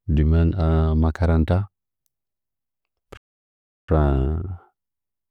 dɨmɚɚn a makaranta ka